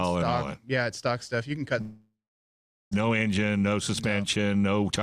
and all that. Yeah, it's stock stuff. You can cut no engine, no suspension, no. no.